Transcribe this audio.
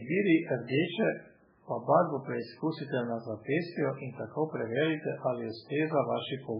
izbiri rdeče pa barvo preizkusite na zapestju in tako preverite, ali ustreza vaši